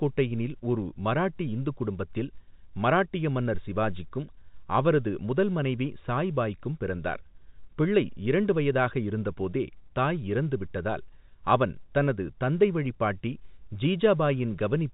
கோட்டையினில் ஒரு மராட்டி இந்துக் குடும்பத்தில் மராட்டிய மன்னர் சிவாஜிக்கும் அவரது முதல் மனைவி சாய்பாய்க்கும் பிறந்தார், பிள்ளை இரண்டு வயதாக இருந்தபோதே தாய் இறந்துவிட்டதால் அவன் தனது தந்தைவழிப் பாட்டி ஜீஜாபாயின் கவனிப்பில்